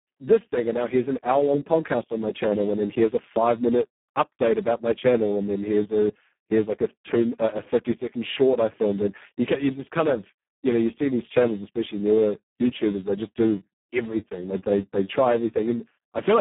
this thing, and now here's an hour long podcast on my channel, and then here's a five minute update about my channel, and then here's a here's like a two a fifty second short I filmed, and you can, you just kind of you know you see these channels, especially newer YouTubers, they just do everything. They they they try everything, and I feel